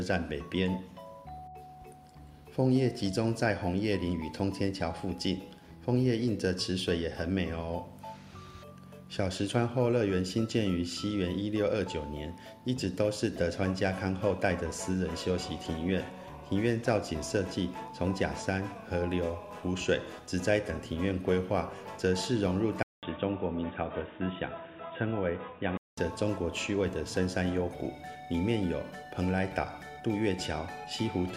站北边，枫叶集中在红叶林与通天桥附近，枫叶映着池水也很美哦。小石川后乐园兴建于西元一六二九年，一直都是德川家康后代的私人休息庭院。庭院造景设计，从假山、河流、湖水、植栽等庭院规划，则是融入当时中国明朝的思想，称为洋溢着中国趣味的深山幽谷。里面有蓬莱岛、杜月桥、西湖